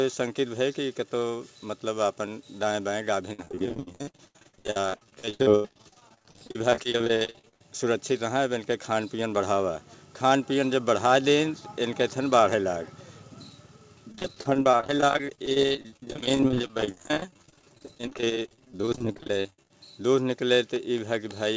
संकेत भय कि एक तो मतलब अपन दाएं बाएं गाभिन हो गई हुई हैं या कैसो ई भय कि अब सुरक्षित रहें बन इनके खान पियन बढ़ावा है खान पीन जब बढ़ा दें इनके थन बाढ़े लाग जब थन बाढ़े लाग ये ज़मीन में जब बैठें इनके दूध निकले दूध निकले तो ये भा कि भाई